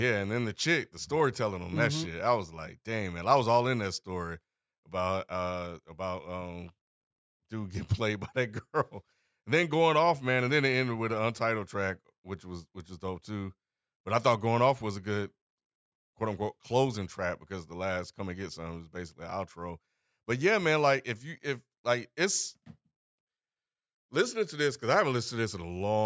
Yeah, and then the chick, the storytelling on mm-hmm. that shit. I was like, damn, man, I was all in that story about uh about um dude get played by that girl. And then going off, man, and then it ended with an untitled track, which was which was dope too. But I thought going off was a good quote unquote closing track because the last come and get some was basically an outro. But yeah, man, like if you if like it's listening to this because I haven't listened to this in a long